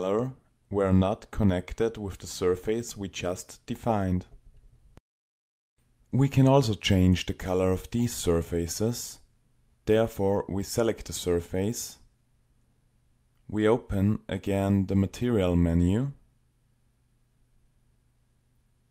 color were not connected with the surface we just defined. We can also change the color of these surfaces. Therefore, we select the surface. We open again the material menu.